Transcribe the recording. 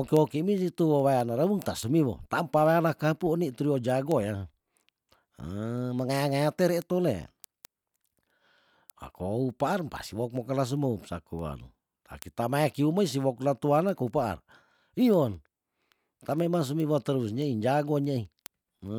moke okimi tu weweana da munta sumiwo tamparana kapuni tudo jagoen mengeangea teri tule akou paan pasiwok mokela sumoup sakoan taki tamei ki umei si wokela tuana koupaan iyon ta meima sumiwe terunyei njago nyei